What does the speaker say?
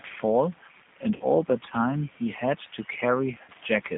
nightfall, and all that time he had to carry his jacket.